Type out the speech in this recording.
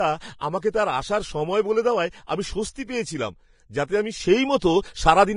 আমাকে তার আসার সময় বলে দেওয়ায় আমি স্বস্তি পেয়েছিলাম, যাতে সেইমত আমি আমার সারাদিনের